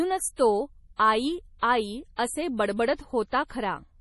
म्हणूनच तो 'आई, 'आई असे बडबडत होता खरा.